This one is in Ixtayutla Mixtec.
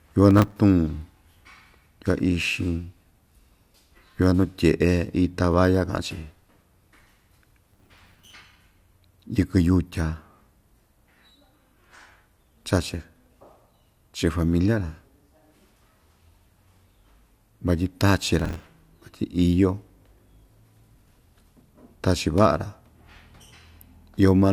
yuva natun ta ixin yuva nuu tyeꞌe ita valla kaꞌa‑chi yɨkɨn yutya chachi chiin familia‑ra vatyi tachi‑ra tyi iyo tachi vaꞌa‑ra iyo